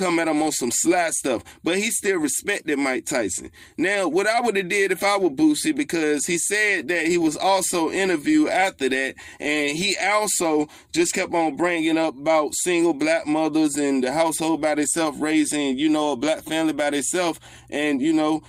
come at him on some sly stuff, but he still respected Mike Tyson. Now, what I would have did if I were Boosie, because he said that he was also interviewed after that, and he also just kept on bringing up about single black mothers and the household by itself raising, you know, a black family by itself, and, you know,